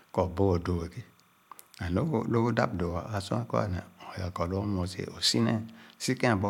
kɔ bõõ ghe. And lõ bẽẽ lõ õrdap dõõ, abã sor é kɔ´a neh meh ō yiga lɔ yiga lɔ wɛɛ si´e, õ´si nee, si kẽn